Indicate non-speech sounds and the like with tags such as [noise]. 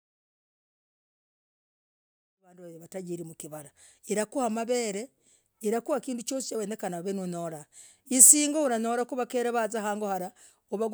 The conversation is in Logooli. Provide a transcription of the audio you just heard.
uzilind [hesitation] vulai ulavaah tajiri kwiri vanduu wav [hesitation] matajirii mkivarah ilakwa maver [hesitation] ilivuwa kinduu chosii wenyekenah ulah hisigoo ulanyolah vakere wazaah hang'oo halah